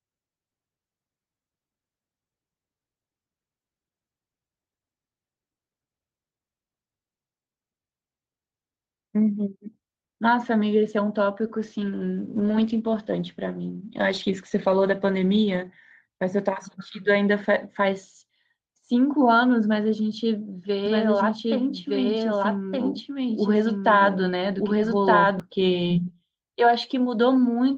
Uhum. Nossa, amiga, esse é um tópico, assim, muito importante para mim. Eu acho que isso que você falou da pandemia faz total sentido. Ainda fa- faz cinco anos, mas a gente vê latentemente, assim, o, o resultado, né, do que que rolou, porque eu acho que mudou muito